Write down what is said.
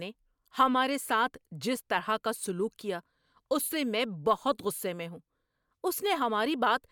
نے ہمارے ساتھ جس طرح کا سلوک کیا اس سے میں بہت غصے میں ہوں، اس نے ہماری بات